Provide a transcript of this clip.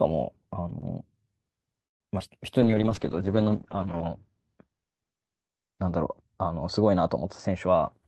かも、あの、まあ、ひ人によりますけど、自分の、あの、なんだろう、あの、すごいなと思った選手は、